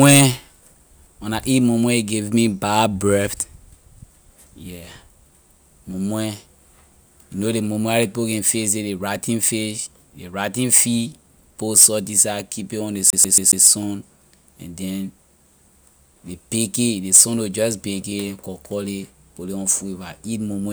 when I eat muimui it give me bad breath yeah muimui you know ley muimui how ley people can fix it ley rotten fish ley rotten fish put salt inside keep it on ley sun and then ley bake it ley sun will just bake it cut cut ley put ley on food when I eat muimui